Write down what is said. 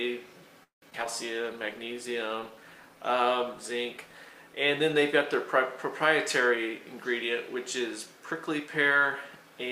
calcium, magnesium, um, zinc. And then they've got their proprietary ingredient, which is prickly pear